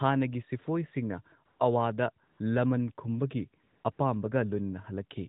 ꯍꯥꯟꯅꯒꯤ ꯁꯤꯄꯣꯢꯁꯤꯡꯅ ꯑꯋꯥꯗ ꯂꯃꯟ ꯈꯨꯝꯕꯒꯤ ꯑꯄꯥꯝꯕꯒ ꯂꯣꯢꯅꯅ ꯍꯜꯂꯛꯈꯤ꯫